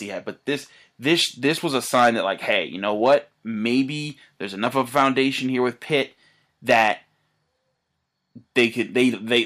he had. But this this this was a sign that like, hey, you know what? Maybe there's enough of a foundation here with Pitt that they could they they,